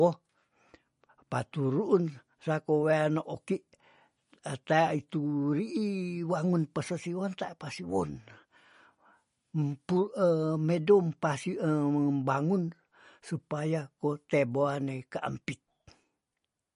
paturuun sako wean oki etea itu riih wangun pese siwonta pasiwon empu eh medom pasi em- membangun supaya kote boane ka ampit.